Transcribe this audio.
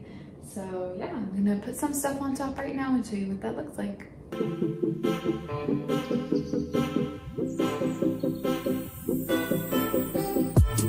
So yeah, I'm gonna put some stuff on top right now and show you what that looks like.